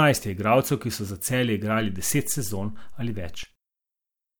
je igralcev, ki so za Celje igrali deset sezon ali več.